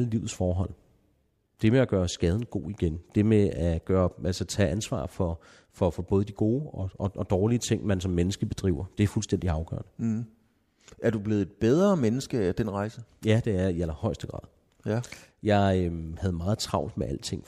livets forhold. Det med at gøre skaden god igen, det med at gøre, altså tage ansvar for, for, for både de gode og, og, og dårlige ting, man som menneske bedriver, det er fuldstændig afgørende. Mm. Er du blevet et bedre menneske af den rejse? Ja, det er i allerhøjeste grad. Ja. Jeg øh, havde meget travlt med alting